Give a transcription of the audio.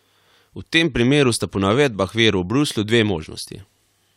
V tem primeru sta po navedbah virov v Bruslju dve možnosti.